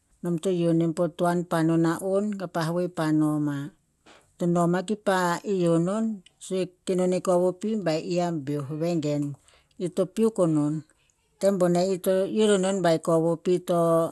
Nom to ioh nem po toan pano na'on pah we pa noma. To noma kipa ioh non sue ke non e kovo pi ba i a beoh, vengen ito piuk enon. Tem boneh ito iuh roh non ba kovo pi to